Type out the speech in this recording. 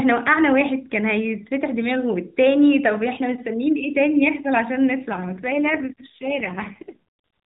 احنا وقعنا واحد كان هيتفتح دماغه والتاني طب احنا مستنيين ايه تاني يحصل عشان نطلع ما كفايه لعب في الشارع